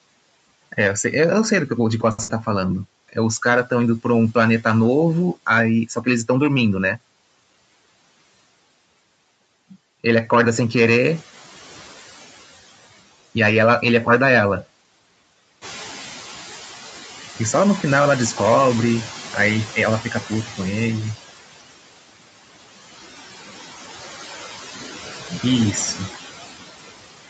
É, eu sei, eu- eu sei do que- de qual você tá falando. É, os caras estão indo pra um planeta novo, aí só que eles estão dormindo, né? Ele acorda sem querer, e aí ela, ele acorda ela. E só no final ela descobre, aí ela fica puto com ele. Isso.